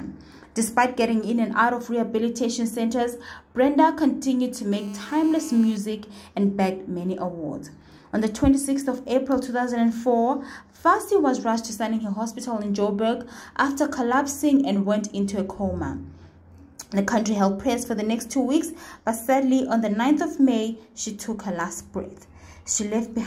Despite getting in and out of rehabilitation centers, Brenda continued to make timeless music and bagged many awards. On the 26th of April 2004, Fassie was rushed to Sunninghill Hospital in Joburg after collapsing and went into a coma. The country held prayers for the next two weeks, but sadly, on the 9th of May, she took her last breath. She left